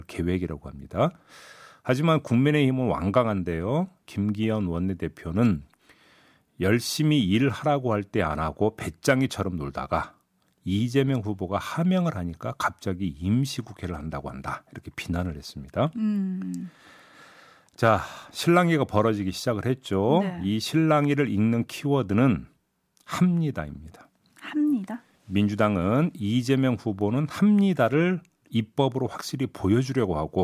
계획이라고 합니다. 하지만 국민의힘은 완강한데요. 김기현 원내대표는 열심히 일하라고 할 때 안 하고 배짱이처럼 놀다가 이재명 후보가 하명을 하니까 갑자기 임시국회를 한다고 한다 이렇게 비난을 했습니다. 음. 자, 신랑이가 벌어지기 시작을 했죠. 네. 이신랑이를 읽는 키워드는 합니다입니다. 합니다. 민주당은 이재명 후보는 합니다를 입법으로 확실히 보여주려고 하고